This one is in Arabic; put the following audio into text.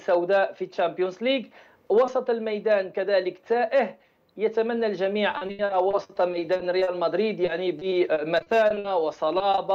سوداء في الشامبيونز ليج وسط الميدان كذلك تائه يتمنى الجميع أن يرى وسط ميدان ريال مدريد يعني بمثانة وصلابة